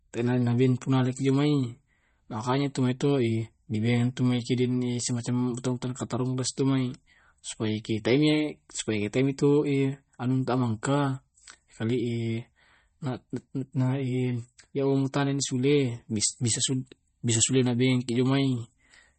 tena dempu na alaki jo mai. Makanya to mai to eh BBM tumai kedenni simacam to tau katarumbes tumai. Supaya ke ki teamie, supaya keteami tu eh anunta mangka kali eh, iyao mu tanengmi sule. Bis bi sa bisa sulena beng kejomai.